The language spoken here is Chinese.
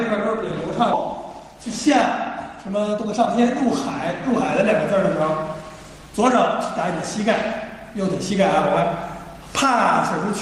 这块都是比较流畅的够，去下，什么动作？上天入海，入海的两个字的时候，左手去打你的膝盖，右腿膝盖啊，往外啪甩出